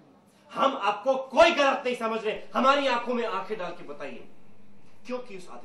हम आपको कोई गलत नहीं समझ रहे हमारी आंखों में आंखें डाल के बताइए क्योंकि उस